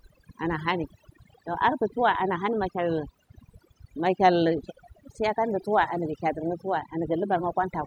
ana hani to arpae tsawa anahani ma hyel siya ka ndai tsuwai ani gu hyatir nhi tsuwar ani gulubar nheh atiwa ntakwu